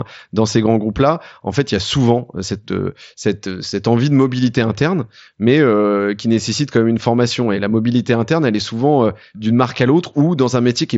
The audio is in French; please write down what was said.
hein, dans ces grands groupes-là, en fait, il y a souvent cette, cette, cette, envie de mobilité interne, mais qui nécessite quand même une formation. Et la mobilité interne, elle est souvent d'une marque à l'autre ou dans un métier qui